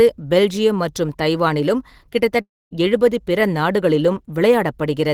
Belgium மற்றும் தைவானிலும், கிட்டத்தட்ட எழுபது பிற நாடுகளிலும் விளையாடப்படுகிறது.